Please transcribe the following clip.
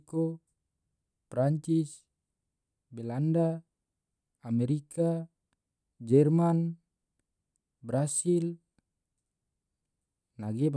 prancis. belanda. amerika. jerman. brasil, nage